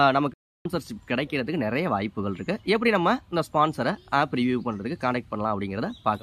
நமக்கு ஸ்பான்சர்ஷிப் கிடைக்கிறதுக்கு நிறைய வாய்ப்புகள் இருக்குது எப்படி நம்ம இந்த ஸ்பான்சரை ஆப் ரிவ்யூ பண்ணுறதுக்கு கான்டெக்ட் பண்ணலாம் அப்படிங்கிறத